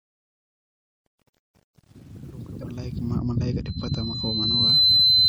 kallunka hita waad kabixini karta oo kallunka hita